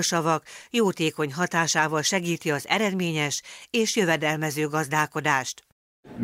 furvorsavak jótékony hatásával segíti az eredményes és jövedelmező gazdálkodást.